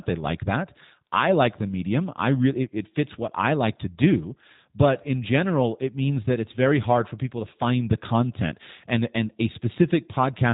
they like that. I like the medium. I really it, it, fits what I like to do, but in general, it means that it's very hard for people to find the content. And and a specific podcast